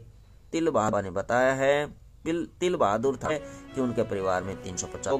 तिल बहादुर बापा ने बताया है तिल तिल बहादुर है कि उनके परिवार में 350 लोग